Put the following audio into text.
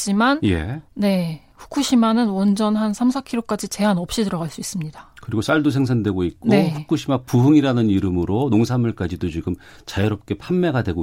있지만 예. 네. 후쿠시마는 원전 한 3, 4킬로까지 제한 없이 들어갈 수 있습니다. 그리고 쌀도 생산되고 있고 네. 후쿠시마 부흥이라는 이름으로 농산물까지도 지금 자유롭게 판매가 되고